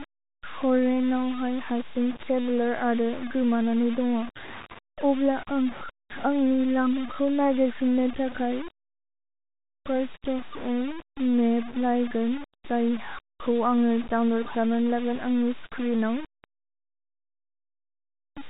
फोरे नौ है हर्सिन्ग् त्रेब्लर् अदु गु म ननि दुन्ग। ओब्ल अन्ग् अन्ग् नि लम कु नगेर् फिन्ने तकै। फिर्स्त् ओफ् अल्ल्, मेब् लै गुन् त्सै कु अन्ग दोव्न्लोअद् क्रमन् लबन् अन्ग् नि स्च्रीन् औ।